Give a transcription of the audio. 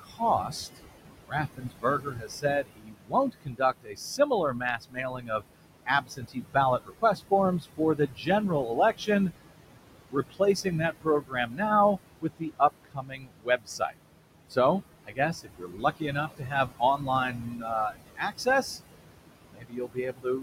cost, Raffensperger has said he won't conduct a similar mass mailing of absentee ballot request forms for the general election, replacing that program now with the upcoming website. So, I guess if you're lucky enough to have online uh, access, maybe you'll be able to